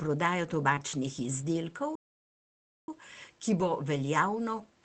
prodajo tobačnih izdelkov, ki bo veljavno